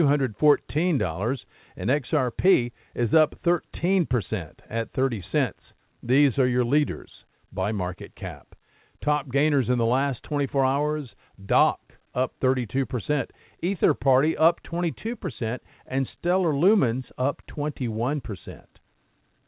$214, and XRP is up 13% at 30 cents. These are your leaders by market cap. Top gainers in the last 24 hours Doc up 32%, Ether Party up 22%, and Stellar Lumens up 21%.